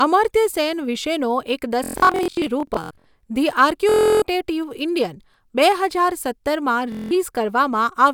અમર્ત્ય સેન વિશેનો એક દસ્તાવેજી રૂપક, ધી આર્ગ્યુમેન્ટેટિવ ઈન્ડિયન, બે હજાર સત્તરમાં રિલીઝ કરવામાં